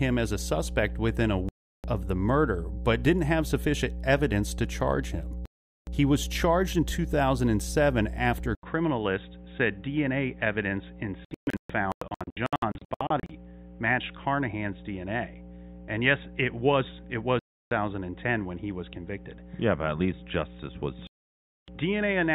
him as a suspect within a of the murder, but didn't have sufficient evidence to charge him. He was charged in 2007 after criminalists said DNA evidence in semen found on John's body matched Carnahan's DNA. And yes, it was it was 2010 when he was convicted. Yeah, but at least justice was DNA